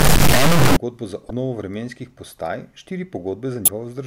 Eno pogodbo za obnovo vremenskih postaj, štiri pogodbe za njihovo